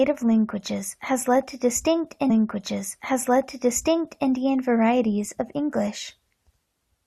native languages has led to distinct Indian varieties of English.